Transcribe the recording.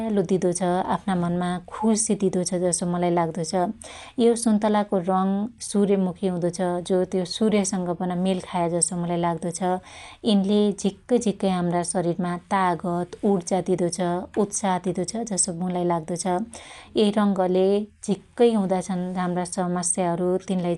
दिदो छ । आफ्ना मनमा खुशी दिदो छ जसो मुलाई लाग्दो छ । यो सुन्तलाको रंग सुर्यमुखी हुदो छ । जो त्यो सुर्यसंग पन मेल खायाजसो मुलाई लाग्दो छ । यिनले झिक्कै झिक्कै हाम्रा शरीरमा तागत उर्जा दिदो छ, उत्साह दिदो छ जसो मुलाई लाग्दो छ । यै रंगले झिक्कै हुदा छन हाम्रा समस्याहरु तिनलाई